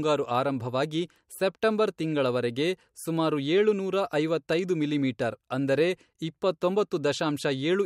ಮುಂಗಾರು ಆರಂಭವಾಗಿ ಸೆಪ್ಟೆಂಬರ್ ತಿಂಗಳವರೆಗೆ ಸುಮಾರು ಏಳುನೂರಾ ಐವತ್ತೈದು ಮಿಲಿಮೀಟರ್ ಅಂದರೆ ಇಪ್ಪತ್ತೊಂಬತ್ತು ದಶಾಂಶ ಏಳು